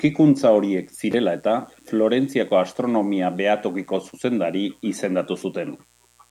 Aurkikuntza horiek zirela eta, Florentziako astronomia-behatokiko zuzendari izendatu zuten.